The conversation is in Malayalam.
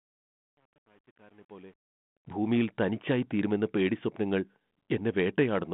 സ്പെയിനിലെ ടിക് ടോക്ക് കാഴ്ചക്കാരനെപ്പോലെ ഭൂമിയിൽ തനിച്ചായിത്തീരുമെന്ന പേടിസ്വപ്നങ്ങൾ എന്നേ വേട്ടയാടുന്നു.